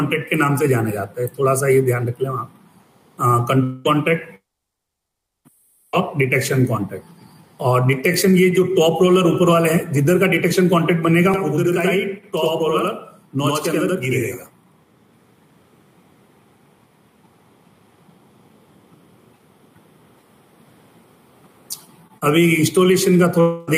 contract के नाम से जाने जाते हैं थोड़ा सा ये ध्यान रख लें आप कॉन्ट्रैक्ट हाँ, और डिटेक्शन कॉन्ट्रैक्ट और डिटेक्शन ये जो टॉप रोलर ऊपर वाले हैं जिधर का डिटेक्शन कॉन्ट्रैक्ट बनेगा उधर का ही टॉप रोलर नॉच के अंदर गिरेगा अभी इंस्टॉलेशन का थोड़ा